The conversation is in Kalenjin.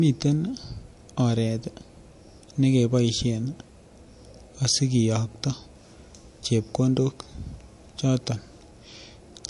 miten oret ne keboisien asi kiyokto chepkondok choton